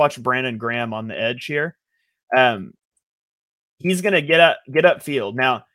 watch Brandon Graham on the edge here. Um, he's going to get up, get up field. Now,